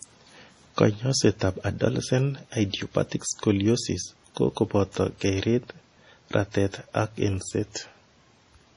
Kanyoisetab adolescent idiopathic scoliosis ko boto kereet, ratet ak eng'set.